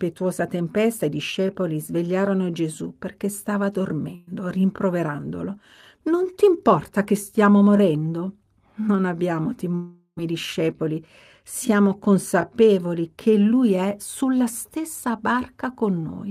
impetuosa tempesta i discepoli svegliarono Gesù perché stava dormendo, rimproverandolo. Non ti importa che stiamo morendo? Non abbiamo timore i discepoli, siamo consapevoli che Lui è sulla stessa barca con noi.